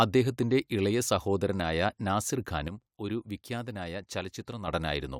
അദ്ദേഹത്തിൻ്റെ ഇളയ സഹോദരനായ നാസിർ ഖാനും ഒരു വിഖ്യാതനായ ചലച്ചിത്ര നടനായിരുന്നു.